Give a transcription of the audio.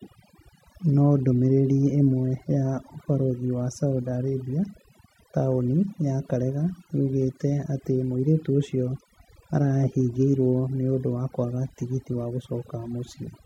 No ndũmĩrĩri ĩmwe ya ũbaruthi wa Saudi Arabia taũni ya karega yoigĩte atĩ mũirĩtu ũcio arahingĩirio nĩ ũndũ wa kwaga tigiti wa gũcoka mũciĩ.